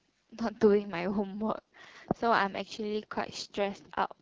not doing my homework so I actually quite stress up